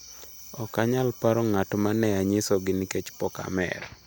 “Ok anyal paro ng’at ma ne anyisogi nikech pok amer.”